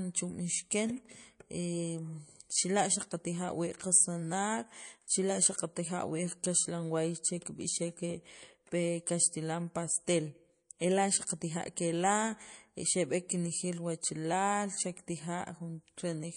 Chumixkin chila xaqa tijaa wii' qa sanaar chila xaqa tijaa wii' qa kaxlaway che ki b'ixeek e pi kaxtilan pastel ela' xaqa tijaa kela' i xeb'eek kenejeel wachalaal xakatija jun